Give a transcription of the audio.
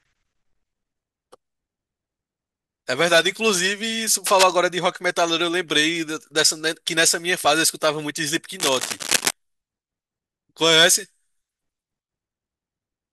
É verdade, inclusive, você falou agora de rock metaleiro, eu lembrei de- dessa, né, que nessa minha fase eu escutava muito Slipknot. Conhece?